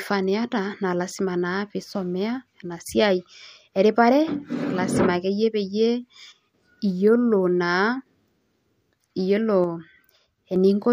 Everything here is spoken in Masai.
naifaa pee iyata, pee isomea Ina siai eripare. lasima akeyie pee iyiolo naa iyiolo eninko